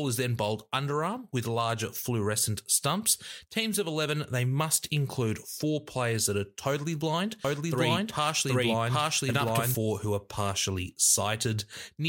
is then bowled underarm with larger fluorescent stumps. Teams of 11, they must include four players that are totally blind, three partially blind, and up to four who are partially sighted.